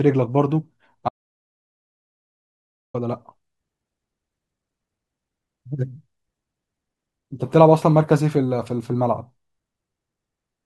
رجلك برضه ولا لأ انت بتلعب اصلا مركز ايه في ال- في ال- في الملعب